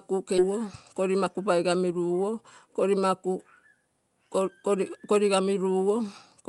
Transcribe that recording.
rugo, korimaku paigami rugo, korimaku korigami rugo.